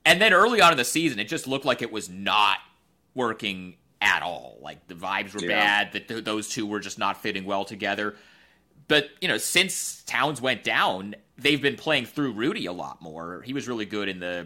And then early on in the season, it just looked like it was not working at all. Like the vibes were yeah. bad. That th- those two were just not fitting well together. But you know, since Towns went down, they've been playing through Rudy a lot more. He was really good in the